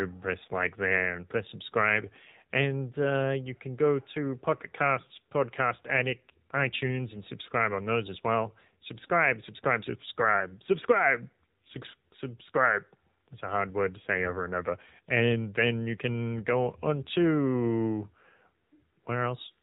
press like there, and press subscribe. And uh, you can go to Pocket Casts, Podcast Addict, iTunes, and subscribe on those as well. Subscribe, subscribe, subscribe, subscribe, su- subscribe. It's a hard word to say over and over. And then you can go on to where else?